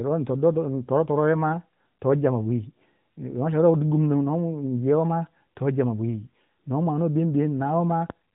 in toro don, in torotoro yo ma to jendi kuma toh jama bwi, no charo di gumnong injewei ma to jama bwi no mwano bembiye ma